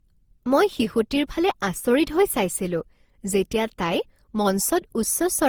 মই শিশুটিৰ ফালে আচৰিত হৈ চাইছিলো যেতিয়া তাই মঞ্চত উচ্চ